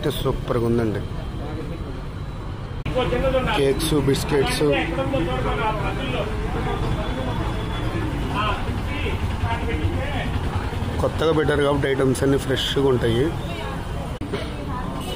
అయితే సూపర్గా ఉందండి కేక్స్ బిస్కెట్స్ కొత్తగా పెట్టారు కాబట్టి ఐటమ్స్ అన్ని ఫ్రెష్గా ఉంటాయి